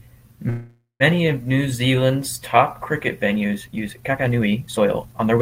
Many of New Zealands's top cricket venues use Kakanui soil on their